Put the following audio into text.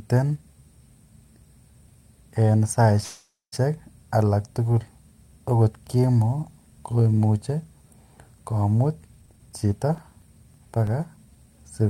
en saishek alak tukul okot kemoo komuche komut chito bakaa